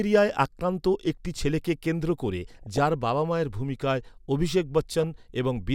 প্রোজেরিয়ায় আক্রান্ত একটি ছেলেকে কেন্দ্র করে, যার বাবা মায়ের ভূমিকায় অভিষেক বচ্চন এবং